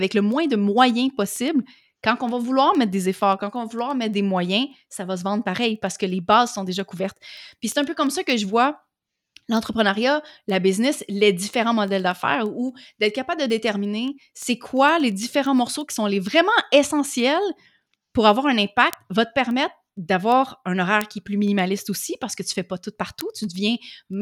avec le moins de moyens possible, quand on va vouloir mettre des efforts, quand on va vouloir mettre des moyens, ça va se vendre pareil parce que les bases sont déjà couvertes. Puis c'est un peu comme ça que je vois l'entrepreneuriat, la business, les différents modèles d'affaires ou d'être capable de déterminer c'est quoi les différents morceaux qui sont les vraiment essentiels pour avoir un impact va te permettre d'avoir un horaire qui est plus minimaliste aussi parce que tu fais pas tout partout, tu deviens